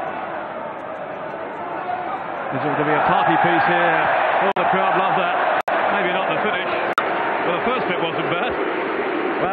is going to be a party piece here. Oh, the crowd love that. Maybe not the finish. Well, the first bit wasn't bad.